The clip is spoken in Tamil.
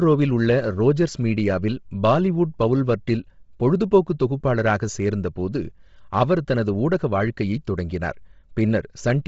உள்ள ரோஜர்ஸ் மீடியாவில் பாலிவுட் பவுல்வர்டில் பொழுதுபோக்கு தொகுப்பாளராக சேர்ந்தபோது அவர் தனது ஊடக வாழ்க்கையைத் தொடங்கினார், பின்னர் சன்